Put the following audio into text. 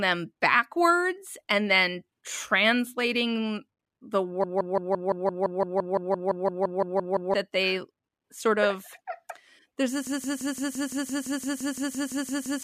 them backwards and then translating the words that they sort of there's this